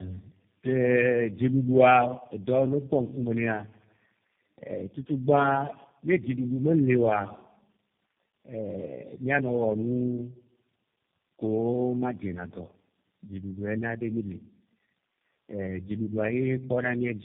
le dziɖuɖua edɔ ne kpɔ ŋkume nɛa, tutugbã ne dziɖuɖu meli oa mìanɔ wɔ nu kewo ma dzena ga o. Dziɖuɖua ye na mì le, dziɖuɖua ye kpɔna mìadzi